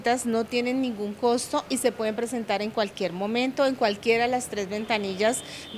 no tienen ningún costo y se pueden presentar en cualquier momento, en cualquiera de las tres ventanillas